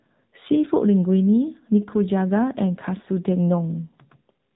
Seafood Linguine Nikujaga and Katsu Tendon